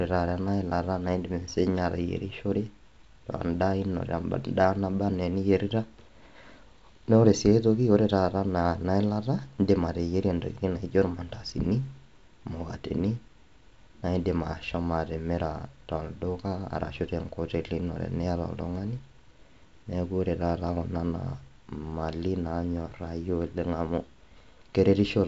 taata ena ilata naindim sinye ateyierishore endaa ino tendaa neba anaa eniyierita naa ore sii ae toki ore taata ena ena ilata naindim ateyieri intokiting naijo irmandasini imukateni naindim ashomo atimira tolduka arashu tenkoteli ino teniyata oltung'ani neku ore taata kuna naa mali nanyorai oleng amu keretisho